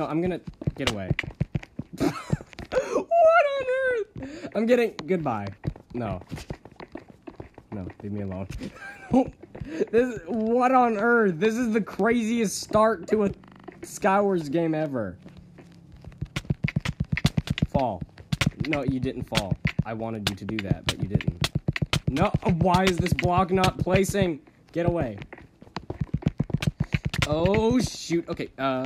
I'm gonna... Get away. what on earth? I'm getting... Goodbye. No. No, leave me alone. this... What on earth? This is the craziest start to a Skywars game ever. Fall. No, you didn't fall. I wanted you to do that, but you didn't. No, why is this block not placing? Get away. Oh, shoot. Okay,